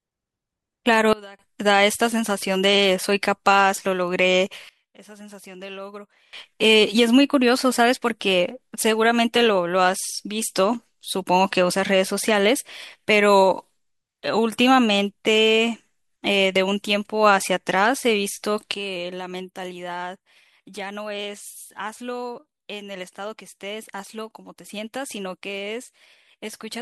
Claro, da, da esta sensación de soy capaz, lo logré, esa sensación de logro. Eh, y es muy curioso, ¿sabes? Porque seguramente lo, lo has visto, supongo que usas redes sociales, pero eh, Últimamente, eh, de un tiempo hacia atrás, he visto que la mentalidad ya no es hazlo en el estado que estés, hazlo como te sientas, sino que es escucha